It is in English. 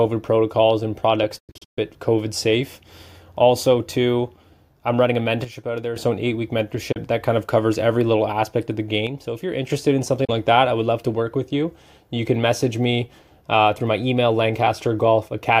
COVID protocols and products to keep it COVID safe. Also, too, I'm running a mentorship out of there, so an eight week mentorship that kind of covers every little aspect of the game. So if you're interested in something like that, I would love to work with you. You can message me uh, through my email, lancastergolfacademy